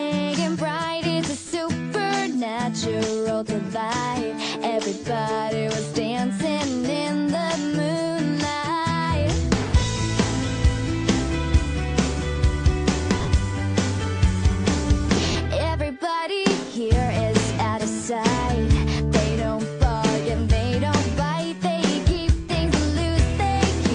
big and bright, it's a supernatural delight.